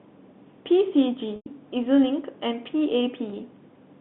P C G E Z Link and P A P